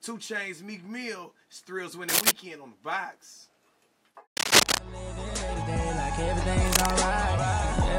2 Chainz, Meek Mill. It's Thrills Winning Weekend on the box. Everything's alright.